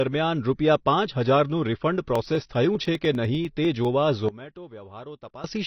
દરમિયાન રૂપિયા પાંચ હજારનું રિફંડ પ્રૉસેસ થયું છે કે નહીં તે જોવા ઝોમેટો વ્યવહારો તપાસી